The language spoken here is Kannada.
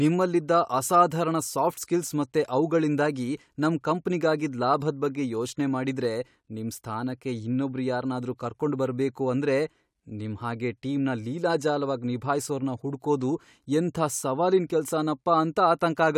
ನಿಮ್ಮಲ್ಲಿದ್ದ ಅಸಾಧಾರಣ ಸಾಫ್ಟ್ ಸ್ಕಿಲ್ಸ್ ಮತ್ತೆ ಅವ್ಗಳಿಂದಾಗಿ ನಮ್ ಕಂಪ್ನಿಗ್ ಆಗಿದ್ದ್ ಲಾಭದ್ ಬಗ್ಗೆ ಯೋಚ್ನೆ ಮಾಡಿದ್ರೆ ನಿಮ್ ಸ್ಥಾನಕ್ಕೆ ಇನ್ನೊಬ್ರ್ ಯಾರ್ನಾದ್ರೂ ಕರ್ಕೊಂಡ್ಬರ್ಬೇಕು ಅಂದ್ರೆ ನಿಮ್ ಹಾಗೆ ಟೀಮ್ನ ಲೀಲಾಜಾಲವಾಗ್ ನಿಭಾಯ್ಸೋರ್ನ ಹುಡ್ಕೋದು ಎಂಥ ಸವಾಲಿನ್ ಕೆಲ್ಸನಪ್ಪಾ ಅಂತ ಆತಂಕ